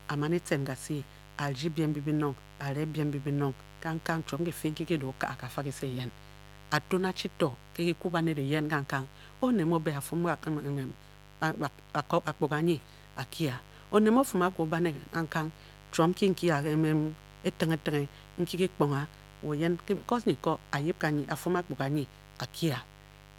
a-man e-tcen kase a-rdi biem mbi bion. a-re biem mbiyi bi nong kankang chiom ki fii nki ki da o ka ke, kafa kise eyen, a-tun achi to ke kikwu baned eyen kangkang o-oned mu o-be a-fum akpuga ganyi a-kyi a oned mu o-fum akwu o-bane chiom nki ki a etinghe tinghe nki kikpong a wo yen bekos nyi ko a-yin ganyi a-fum akpuga anyi a-kyi a